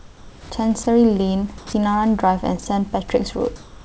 Chancery Lane Sinaran Drive and Saint Patrick's Road